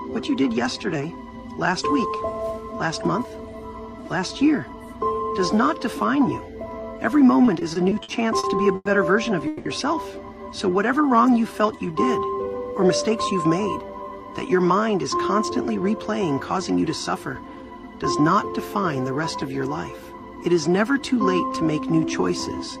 What you did yesterday, last week, last month, last year, does not define you. Every moment is a new chance to be a better version of yourself. So whatever wrong you felt you did, or mistakes you've made, that your mind is constantly replaying causing you to suffer, does not define the rest of your life. It is never too late to make new choices,